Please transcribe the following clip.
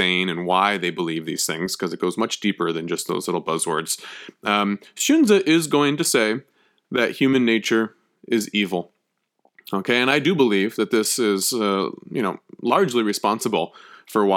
saying and why they believe these things, because it goes much deeper than just those little buzzwords. Um, is going to say that human nature is evil. Okay, and I do believe that this is, uh, you know, largely responsible for